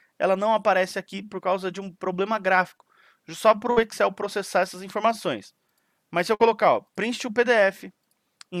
ela não aparece aqui por causa de um problema gráfico, só para o Excel processar essas informações. Mas se eu colocar, ó, print o PDF,